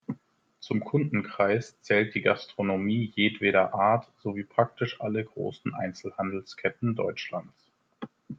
Zum Kundenkreis zählt die Gastronomie jedweder Art sowie praktisch alle großen Einzelhandelsketten Deutschlands.